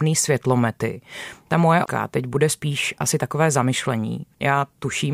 světlomety. Ta moje otázka teď bude spíš asi takové zamyšlení. Já tuším,